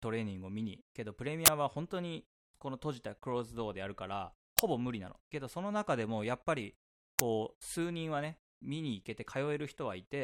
トレーニングを見にけどプレミアは本当にこの閉じたクローズドアでやるからほぼ無理なのけどその中でもやっぱりこう数人はね見に行けて通える人はいて